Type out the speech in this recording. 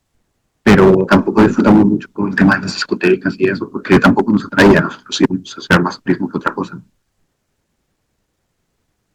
Pero tampoco disfrutamos mucho con el tema de las discotecas y eso porque tampoco nos atraía, nosotros íbamos a hacer más turismo que otra cosa.